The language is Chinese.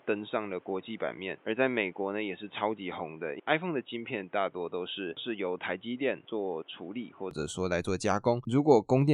登上了国际版面，而在美国呢也是超级红的。iPhone 的晶片大多都是是由台积电做处理或者说来做加工。如果供电